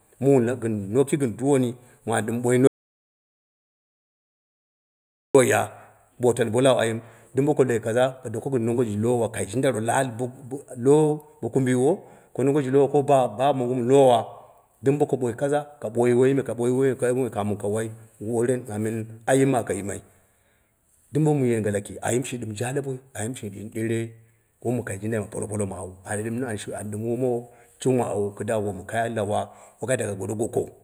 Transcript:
mu la gɨn noki gɨn duwoni mɨ an ɗɨm ɓoi loya bo tani bo lau ayim dip boko loi kaza ka doko gɨn nongo ji lowa, kai jindoro lalli bo bo ko bo kumbiiwa, ko nongi ji lowo ko baba mi lowa ɗɨm bo ka boi kaza, ka ɓoi i woyime, ka ɓoi woyi me, kamin ka woi yin woreen amii ayim aka yimai dim bo mu yinge lake ayim she ɗim jale boi, she ɗɨm ɗɨu re wom mi kai jinda ma polopolok ma awo ayim an ɗun, wumowo jung ma awo kɨda wom ka lawa woi ka taka goro gokou